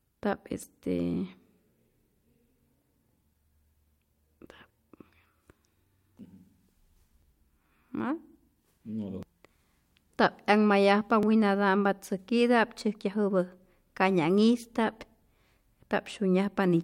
nta'p este nta'p 'yanhmayajpa winata'mpä tzäkita'p tzyäjkyajupä kanya'nhista'p, nta'p syunyjapa